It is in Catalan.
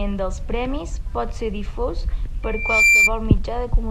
dels Premis pot ser difós per qualsevol mitjà de